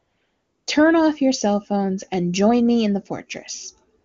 turn off your cell phones, and join me in the fortress.